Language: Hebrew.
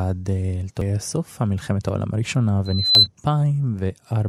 נולד אה, לתוך אה, סוף המלחמת העולם הראשונה ונפטר ב-2004,